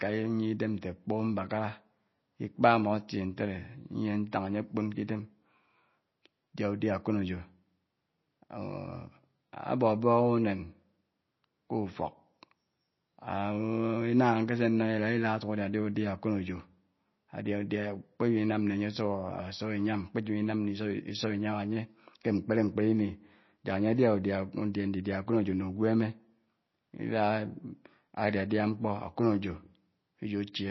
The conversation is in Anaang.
àká inie idém nté ékpu mbákárá, Ikpá ámo átiè ntèdè, inièhè ntang, ànyè kpòn kè idèm, ádiá udiá ákònòyò ábóbòng unám ké ufòk ásuk ádiádià udia ákónòyò, ádiá udiá, kpèbi nám nó ánye èsòp ènyàm inàm no ésòp ényám ányé kè nkpade nkpede ini gákànyè diá udiá, ndiá ndidiá akònòyò ŋó ugwème, adidiá mkpó àkonòyò, eyò àchièle.